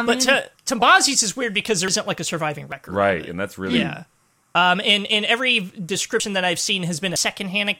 mean, but to, Tombazis is weird because there isn't like a surviving record, right? And that's really yeah. Um, and and every description that I've seen has been a secondhand